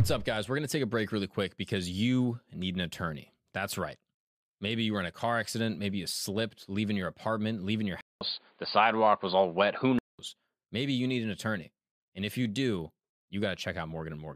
up guys we're going to take a break really quick because you need an attorney that's right maybe you were in a car accident maybe you slipped leaving your apartment leaving your house the sidewalk was all wet who knows maybe you need an attorney and if you do you got to check out morgan and morgan